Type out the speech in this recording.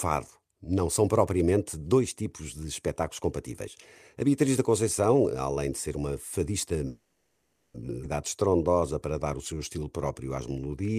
fado não são propriamente dois tipos de espetáculos compatíveis. A Beatriz da Conceição, além de ser uma fadista eh, capacidade estrondosa para dar o seu estilo próprio às